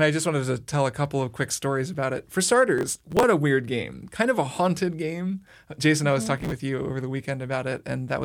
I just wanted to tell a couple of quick stories about it. For starters, what a weird game. Kind of a haunted game. Jason, I was mm-hmm. talking with you over the weekend about it, and that